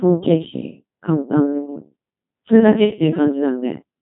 フォンケーキ簡単。それだけっていう感じなんで。